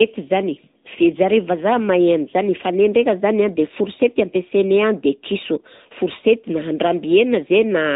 zany, fi- jareo vazaha mahay an'zany fa ny ahy ndraika zany a de forsety ampiasainay a dia kiso, forsety na handramby hena zahay na